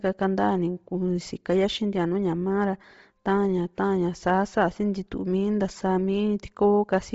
sakaka nta´a ni si´ka yaxintia nùù ñama´a ra ta´ña ta´ña sa sáa si ntitumi ntasa mi tikoo kasi